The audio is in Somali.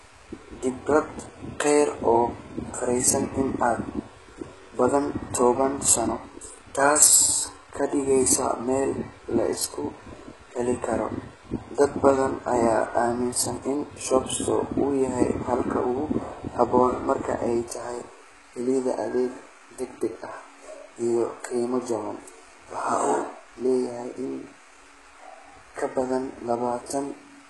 khibrad dheer oo gaaraysa in ka badan toban sano, taasoo ka dhigaysa meel la isku halleyn karo. Dad badan ayaa aaminsan in Shop Store uu yahay xalka ugu habboon marka ay tahay helidda adeeg degdeg ah iyo qiimo jaban. Waxa uu leeyahay in ka badan labaatan